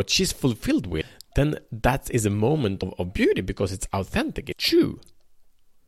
what she's fulfilled with, then that is a moment of, of beauty because it's authentic, true.